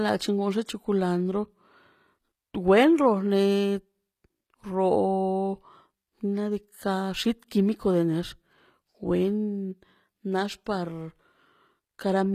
uganxo chokolatə twen dor lei roo nadika xit to miko danex wen nax par kara